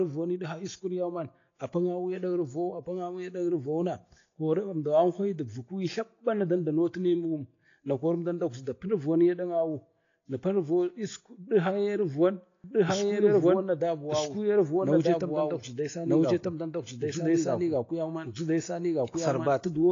ruvuwan edha eskwur yauman ya pan awu adang ruvuwau ya pan awun adak ruvuwau na kori emdan nankwayi du vaku ee jlabba na danda noti nemuwu na kori emdan dakzi da pu ruvuwan edak awunu ruvuwan eskuye ruvuwan awun a dabu emdan dani dapi dasan egaku ekjlu dasan ni gaku yauman sarbatu du